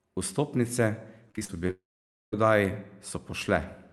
Vstopnice, ki so bile predprodaji, so pošle.